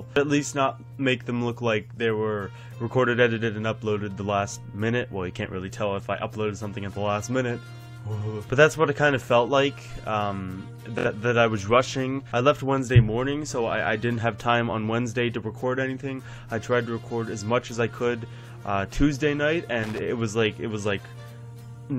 at least not make them look like they were recorded edited and uploaded the last minute well you can't really tell if I uploaded something at the last minute but that's what it kind of felt like um, that that I was rushing I left Wednesday morning so I, I, didn't have time on Wednesday to record anything I tried to record as much as I could uh, Tuesday night and it was like it was like